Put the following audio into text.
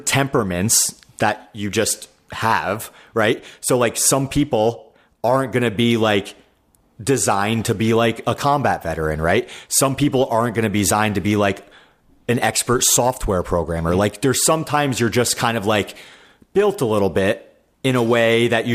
temperaments that you just have, right? So like some people aren't going to be like designed to be like a combat veteran, right? Some people aren't going to be designed to be like an expert software programmer. Mm-hmm. Like there's sometimes you're just kind of like built a little bit in a way that you